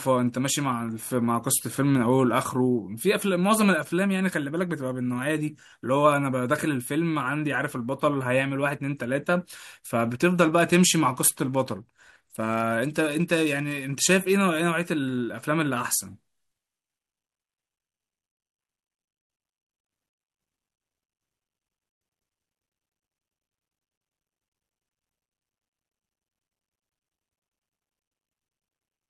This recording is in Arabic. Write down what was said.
انت ماشي مع الف... مع قصه الفيلم من اوله لاخره في افلام معظم الافلام يعني خلي بالك بتبقى بالنوعيه دي اللي هو انا ببقى داخل الفيلم عندي عارف البطل هيعمل واحد اتنين تلاته فبتفضل بقى تمشي مع قصه البطل فانت انت يعني انت شايف ايه نوع... ايه نوعيه الافلام اللي احسن